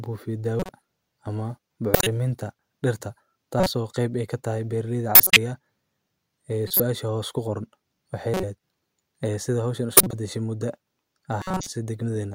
buufi daawa ama bucuriminta dhirta taasoo qayb ay ka tahi biirliyada casri ah ee su'aasha hoos ku qoran wax eelayd ah ee sida hooshin isku bixish muddo ahaan si degmadayna.